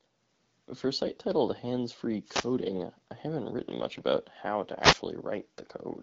For a site titled Hands-Free Coding, I haven't written much about How To Actually Write The Code.